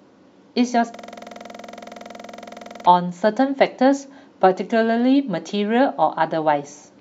is your staying on certain factors particularly material or otherwise